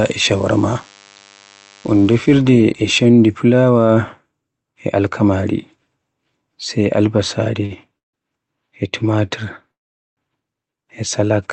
ko shawarma un defirde e chondi fulaawa ko alkamaari sai albasare e tumatur e salak